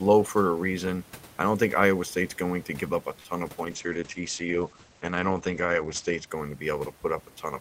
low for a reason. I don't think Iowa State's going to give up a ton of points here to TCU, and I don't think Iowa State's going to be able to put up a ton of